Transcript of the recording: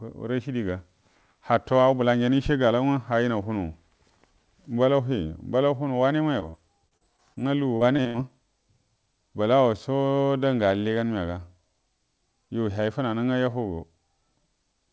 rashidie ga huto au bəla gyen yəce galau ngə haynaw fənə, mballau hie mbalaw fənə wanə m’a yaba, ngə lugu wane yuma bəlu bən co dun ngə alligan mbaga, yu hai fənanə ngwə yafugu